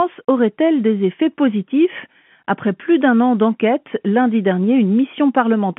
aurait-elle des effets positifs Après plus d'un an d'enquête, lundi dernier, une mission parlementaire